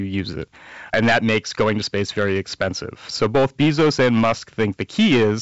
use it. And that makes going to space very expensive. So both Bezos and Musk think the key is